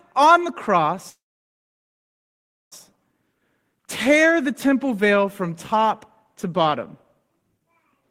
on the cross, tear the temple veil from top to bottom.